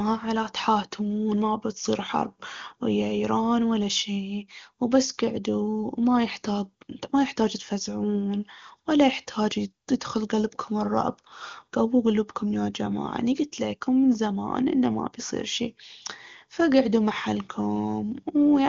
جماعة لا تحاتون، ما بتصير حرب ويا إيران ولا شي. وبس قعدوا وما يحتاج- ما يحتاج تفزعون ولا يحتاج يدخل قلبكم الرعب، قووا قلوبكم يا جماعة أني قلت لكم من زمان إنه ما بيصير شي، فقعدوا محلكم ويعني